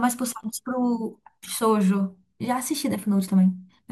mais puxados pro Shoujo. Já assisti Death Note também, há